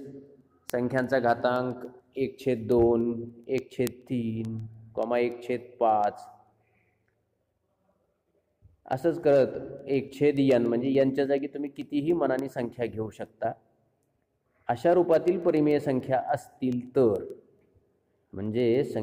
संख्यांचा घातांक एक छेद दोन एक छेद तीन कॉमा एक छेद पाच असंच करत एक छेद यन म्हणजे यांच्या जागी तुम्ही कितीही मनाने संख्या घेऊ शकता अशा रूपातील परिमेय संख्या असतील तर म्हणजे